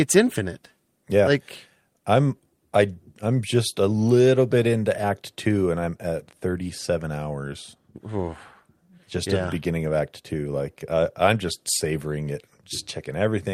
it's infinite. Yeah. Like I'm I I'm just a little bit into act 2 and I'm at 37 hours. Oof just yeah. at the beginning of Act Two. Like uh, I'm just savoring it, just checking everything